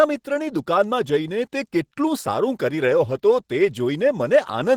મિત્રની દુકાનમાં જઈને તે કેટલું સારું કરી રહ્યો હતો તે જોઈને મને આનંદ